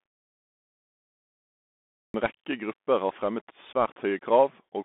En rekke grupper har fremmet svært høye krav, og